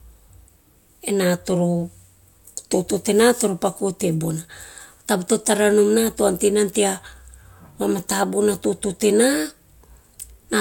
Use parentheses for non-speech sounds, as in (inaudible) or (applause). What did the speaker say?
ena toro (unintelligible) a toto tena toro paku vo tebona. A taba to tara nom na to ante nana tea vamata bona toto tena, ena